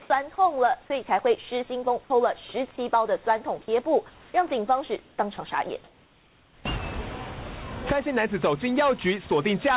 酸痛了，所以才会失心疯偷了十七包的酸痛贴布，让警方是当场傻眼。三姓男子走进药局，锁定架